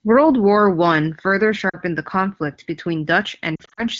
World War One further sharpened the conflict between Dutch and French